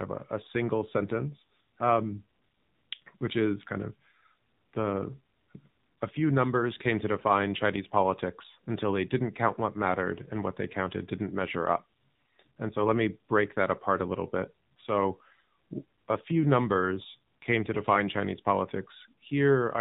of a, a single sentence, um, which is kind of the a few numbers came to define Chinese politics until they didn't count what mattered and what they counted didn't measure up. And so let me break that apart a little bit. So a few numbers came to define Chinese politics. Here, I'm